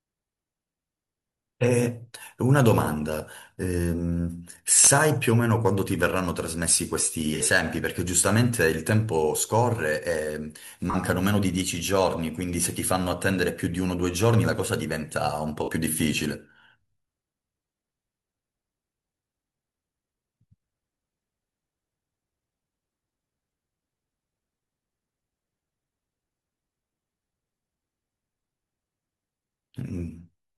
Eh, una domanda, Ehm, sai più o meno quando ti verranno trasmessi questi esempi? Perché giustamente il tempo scorre e mancano meno di dieci giorni, quindi se ti fanno attendere più di uno o due giorni la cosa diventa un po' più difficile. Mm,